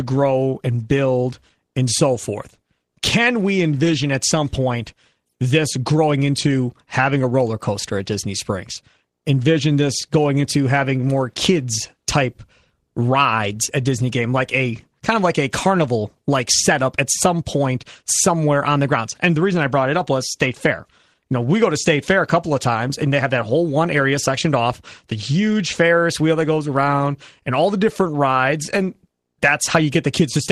grow and build and so forth can we envision at some point this growing into having a roller coaster at Disney Springs? Envision this going into having more kids type rides at Disney Game, like a kind of like a carnival like setup at some point somewhere on the grounds. And the reason I brought it up was State Fair. You know, we go to State Fair a couple of times and they have that whole one area sectioned off, the huge Ferris wheel that goes around and all the different rides. And that's how you get the kids to